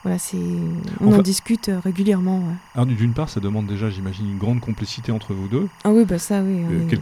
voilà, c'est on en discute régulièrement. D'une part, ça demande déjà, j'imagine, une grande complicité entre vous deux. Ah oui, bah ça oui. Quelque